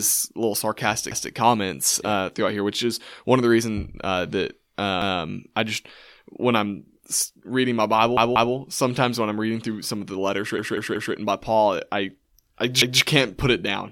his little sarcastic comments uh, throughout here, which is one of the reason uh, that um, I just when I'm reading my Bible, sometimes when I'm reading through some of the letters written by Paul, I I just can't put it down.